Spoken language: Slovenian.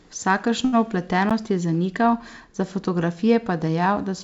Vsakršno vpletenost je zanikal, za fotografije pa dejal, da